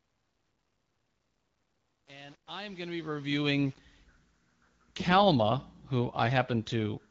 Sweden, Graveyard. And I'm going to be reviewing Kalmah, who I happen to